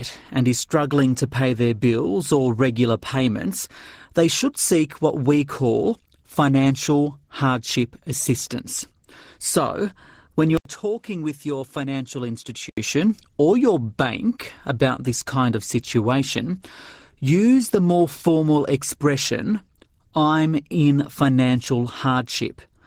and is struggling to pay their bills or regular payments, they should seek what we call financial hardship assistance. So, when you're talking with your financial institution or your bank about this kind of situation, use the more formal expression, I'm in financial hardship,